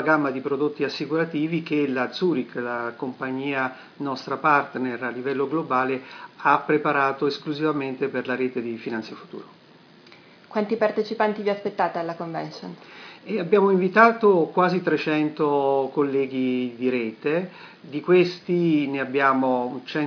gamma di prodotti assicurativi che la Zurich, la compagnia nostra partner a livello globale, ha preparato esclusivamente per la rete di Finanze Futuro. Quanti partecipanti vi aspettate alla convention? E abbiamo invitato quasi 300 colleghi di rete, di questi ne abbiamo